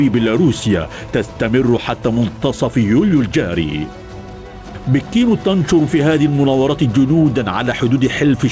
بيلاروسيا تستمر حتى منتصف يوليو الجاري بكين تنشر في هذه المناورات جنودا على حدود حلف